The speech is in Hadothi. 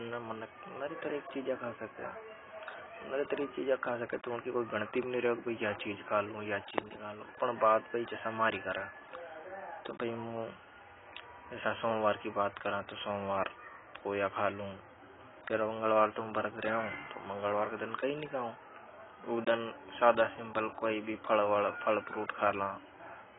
दन मैं मनक नरी तरह की चीज़ा खा सकया, नरीतर एक चीज़ा खा सकया। तो उनकी कोई गनती भी नहीं रहो कि यह चीज़ खा लूँ, यह चीज़ नहीं खा लूँ। पर बाद भाई जैसा मारी करा, तो भई मु। जसा सोमवार की बात करा तो सोमवार पोया खा लू फेर मंगलवार तो बरत रेव। तो मंगलवार के दन कई नी खाव।